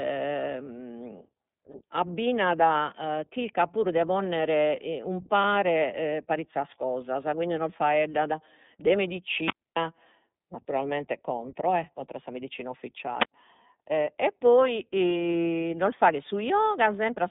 abbinat, chilcat puru de ponnere e umpare e parizzas cosas, quindi nos faeddat de medicina, naturalmente contro e, contra a sa medicina ufficiale, e e poi nos faghet su yoga a